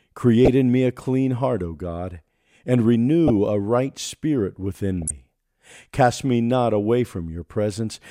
Create in me a clean heart, O God, and renew a right spirit within me. Cast me not away from your presence,